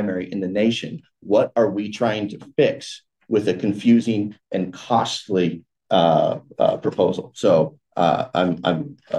primary in the nation, what are we trying to fix with a confusing and costly uh, uh, proposal. So uh, I'm, I'm